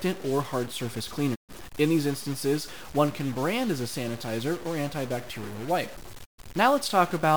or hard surface cleaner. In these instances, one can brand as a sanitizer or antibacterial wipe. Now let's talk about